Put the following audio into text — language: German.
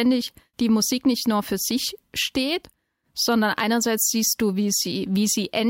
ständig die Musik nicht nur für sich steht, sondern einerseits siehst du, wie sie, wie sie